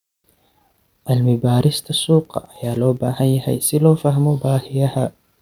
Cilmi-baarista suuqa ayaa loo baahan yahay si loo fahmo baahiyaha.